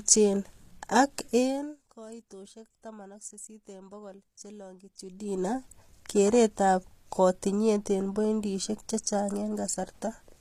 koechen, ak 18% kito che longitudinal(keretab katinyet eng poidishek chechang eng kasarta